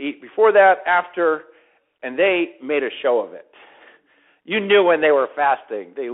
eat before that, after, and they made a show of it. You knew when they were fasting, they